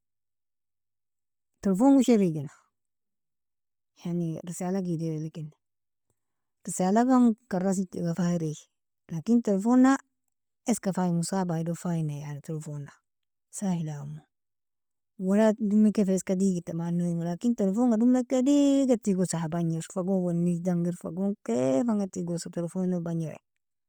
tolfong ushaeri gena, yani risalag idearilkin, risalaga mumkina karrasil tiga fairi, lakin tolofona eska faimu, saba iado fainan yani tolofona, sahilamu, wala dummeke fa eska digitta ma- anoimu, lakin tolofonga dummekeag digitta tigosa ha bagnir, fa gon wenissdangir, fa gon kaifanga tigosa tolofonog bagnir ai.